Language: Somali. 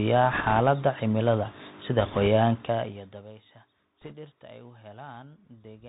hubiyaa xaaladda cimilada, sida qoyaanka iyo dabaysha, si dhirta ay u helaan